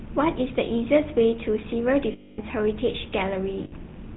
What IS The easiest Way to Civil Defence Heritage Gallery